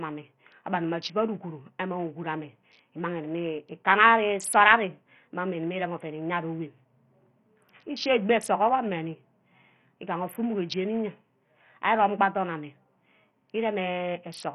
ameh abeh aguma ajige ari uguru, imang uguru ameh imang igumi ikana-ari sort ari, imang meh igimi irem ouen ari wem, ishi egbi esogi ameh igahe ofah imugor jeni enye arom kpa adorn ameh, ireme esogi